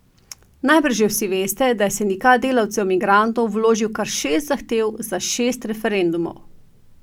Najbrž že vsi veste, da je Sindikat delavcev migrantov vložil kar šest zahtev za šest referendumov.